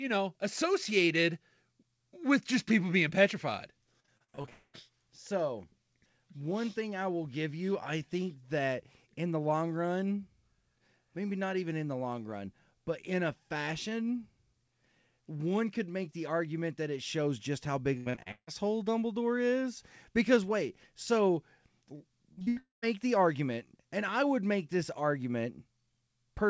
you know, associated with just people being petrified. Okay. So, one thing I will give you, I think that in the long run, maybe not even in the long run, but in a fashion one could make the argument that it shows just how big of an asshole Dumbledore is. Because wait, so you make the argument, and I would make this argument